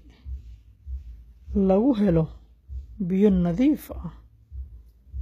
lagu helo biyo nadiif ah,